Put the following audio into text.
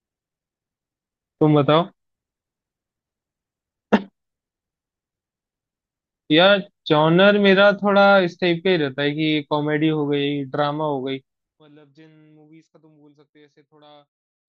तुम बताओ यार जॉनर मेरा थोड़ा इस टाइप का ही रहता है कि कॉमेडी हो गई ड्रामा हो गई मतलब जिन मूवीज का तुम बोल सकते हो ऐसे थोड़ा